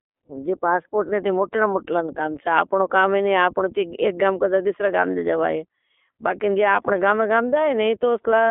ये पासपोर्ट नहीं है, मोटला मोटला काम है, आपका काम नहीं है, आपका एक गाम कोड़ा दिसरा गाम दे जा वाई है। बाकिन ज़िया आपका गाम गाम जाए नहीं, तो उसला